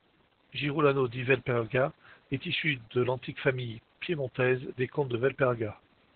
Girolamo di Valperga, est issu de l'antique famille piémontaise des comtes de Valperga.